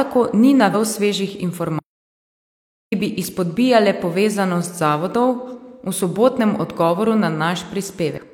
tako ni navedel svežih informacij, ki bi izpodbijale povezanost zavodov, v sobotnem odgovoru na naš prispevek.